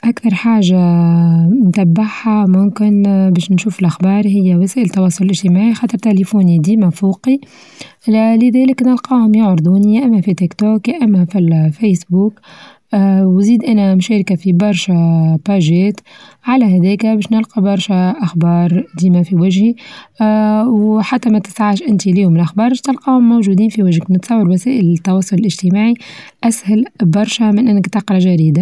أكثر حاچة نتبعها ممكن باش نشوف الأخبار هي وسائل التواصل الإچتماعي خاطر تيليفوني ديما فوقي، لذلك نلقاهم يعرضوني يا إما في تيك توك يا إما في الفيسبوك، آ وزيد أنا مشاركة في برشا باجات على هذاكا باش نلقى برشا أخبار ديما في وچهي اه وحتى ما تنفعش أنت اليوم الأخبار باش تلقاوهم موجودين في وچهك، بتصور وسائل التواصل الإجتماعي أسهل برشا من أنك تقرا جريدة.